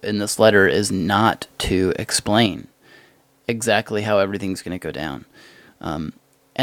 in this letter is not to explain exactly how everything's going to go down. Um,